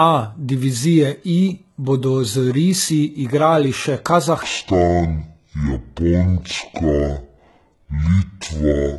A, Divizije I, bodo z risi igrali še Kazahstan, Japonska, Litva,